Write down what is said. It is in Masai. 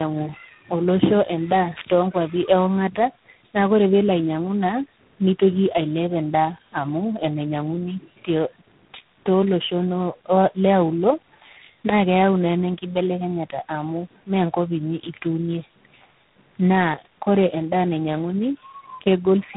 ainyangu endaa too nkuapi iongata naa koree naa peloo nitoki ailep endaa amu enanyanguani too loshon neyau naa ena enkibelekenyata naa koree endaa nanyanguni kmegoll